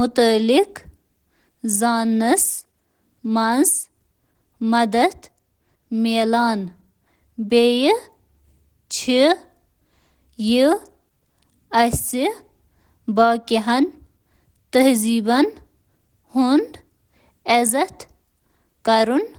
مہارتہٕ: